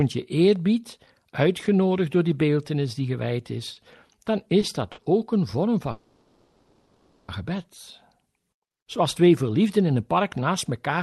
je eerbied, uitgenodigd door die beeltenis die gewijd is, dan is dat ook een vorm van gebed. Zoals twee verliefden in een park naast elkaar